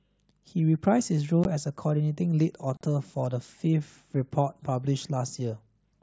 he reprised his role as a coordinating lead author for the fifth report published last year